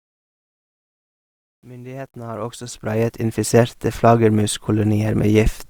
Myndighetene har også sprayet infiserte flaggermuskolonier med gift.